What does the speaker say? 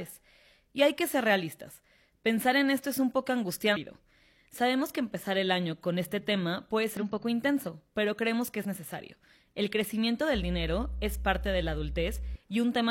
Y hay que ser realistas. Pensar en esto es un poco angustiante aburrido. Sabemos que empezar el año con este tema puede ser un poco intenso, pero creemos que es necesario. El crecimiento del dinero es parte de la adultez y un tema